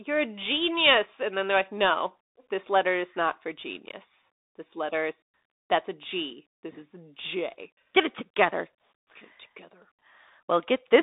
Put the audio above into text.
you're a genius," and then they're like, "No, this letter is not for genius. This letter is that's a G. This is a J. Get it together. Get it together. Well, get this